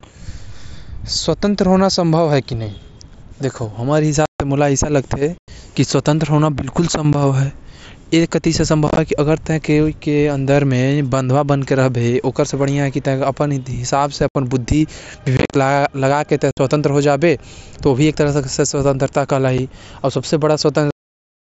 हाँ! हमन पूर्णतः स्वतंत्र हो सकत ही काहे बर कोई के गुलामी करब अउ हमर देश के आजाद होये के बाद अब हमन कोनो के